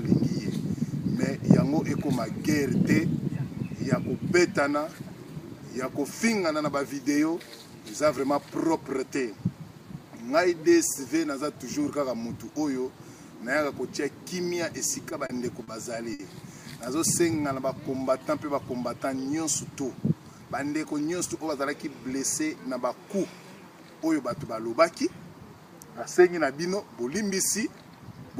alingi ye me yango ekoma guerre te ya kobetana ya kofingana na bavideo eza vraiment propre te ngai dsv naza toujours kaka motu oyo nayaka kotia kimia esika bandeko bazali nazosenga na bakombatant mpe bakombatant nyonso to bandeko nyonso to oyo bazalaki blesse na bacoup oyo bato balobaki nasengi na bino bolimbisi